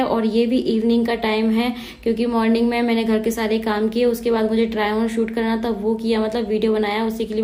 और ये भी इवनिंग का टाइम है क्योंकि मॉर्निंग में मैंने घर के सारे काम किए उसके बाद मुझे ट्राई ऑन शूट करना था वो किया मतलब वीडियो बनाया उसी के लिए